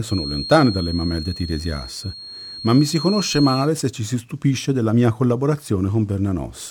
sono lontane dalle mamelle di Tiresias, ma mi si conosce male se ci si stupisce della mia collaborazione con Bernanos.